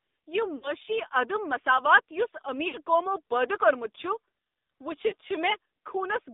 یہ معٲشی عدم مساوات یُس امیر قومو پٲدٕ كورمُت چھُ، وٕچھِتھ چھےٚ مے٘ خوٗنس